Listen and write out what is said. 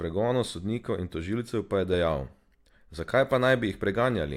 pregonu sodnikov in tožilcev pa je dejal: "Za kaj pa naj bi jih preganjali?